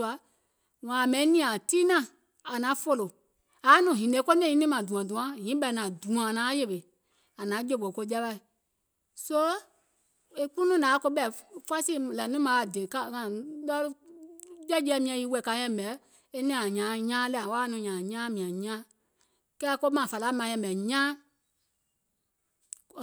sùȧ wȧȧŋ ȧŋ mɛ̀iŋ nìȧŋ tiinȧŋ ȧŋ naŋ fòlò, ȧŋ yaȧ nɔŋ hìnìè ko nɛ̀ɛ̀ŋ nyiŋ niìŋ maŋ dùȧŋ dùaŋ nyiŋ ɓɛɛ ȧŋ naŋ dùɔ̀ŋ ȧŋ naaŋ yèwè, ȧŋ naŋ jòwo ko jawaì, soo kuŋ nɔŋ nȧŋ yaȧ koɓɛ̀ fɔisìi nȧȧŋ nɔŋ maŋ wa dè kȧ fȧȧ wiiŋ jiɛ̀jiɛ̀ɛ lii ka yɛ̀mɛ̀ e nɛ̀ɛŋ ȧŋ ŋyaaŋ nyaaŋ lɛ̀, nyȧȧŋ nyaaŋ mìȧŋ nyaaŋ, kɛɛ ko mȧnfȧla maŋ yɛ̀mɛ̀ nyaaŋ wò